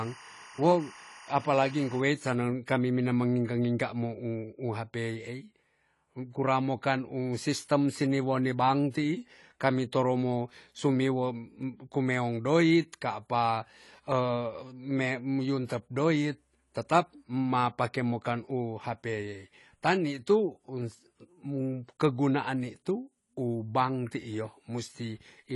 bank wo apalagi guet seneng kami mine mengingka ngingka mo u- u hp ei kuramo mekan u sistem siniwon ni bank ti'i, kami toro mo sumiwo um kumeong doit ka p me yuntep doit tetap ma pake mokan u hp tan nitu un mu kegunaan ni tu u bank ti'i yo musi